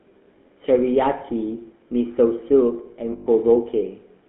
Teriyaki Miso Soup and Korokke